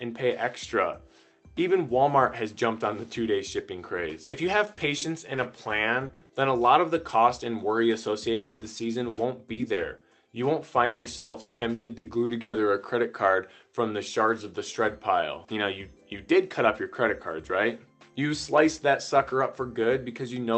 and pay extra. Even Walmart has jumped on the two-day shipping craze. If you have patience and a plan, then a lot of the cost and worry associated the season won't be there. You won't find yourself tempted to glue together a credit card from the shards of the shred pile. You know, you, you did cut up your credit cards, right? You slice that sucker up for good because you know